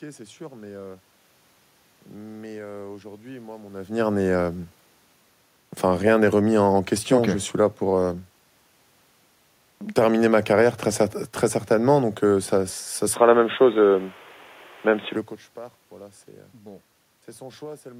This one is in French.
c'est sûr, mais, mais aujourd'hui, moi, mon avenir n'est. Enfin, rien n'est remis en, question. Je suis là pour terminer ma carrière très, très certainement. Donc, ça, ça, sera la même chose même si le coach part, voilà, c'est. Euh, bon. C'est son choix, c'est le